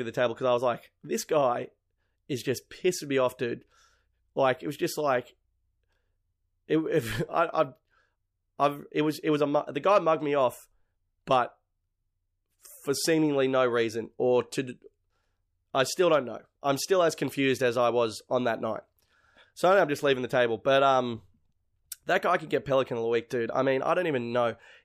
the table because I was like, this guy is just pissing me off, dude. Like it was just like it. If, I, I've, I've, it was, it was a the guy mugged me off, but for seemingly no reason or to, I still don't know. I'm still as confused as I was on that night. So I I'm just leaving the table, but um, that guy could get Pelican of the week, dude. I mean, I don't even know if